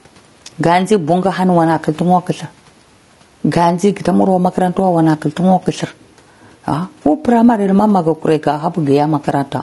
ka dzi bungu ahani wana ku tine akwa kilir ga nzi gi ta muari akwa makaranteh weh wana kil tine akwa kilir ko primary ma magi kurai ma hapar giyatu makaranta